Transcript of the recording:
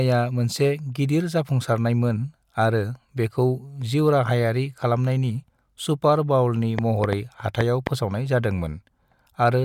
मोनसे गिदिर जाफुंसारनायमोन आरो बेखौ जिउराहायारि खमलायनायनि सुपर बाउलनि महरै हाथायाव फोसावनाय जादोंंमोन आरो